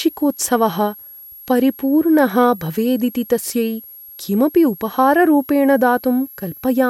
वार्षिकोत्सवः परिपूर्णः भवेदिति तस्यै किमपि उपहाररूपेण दातुं कल्पयामि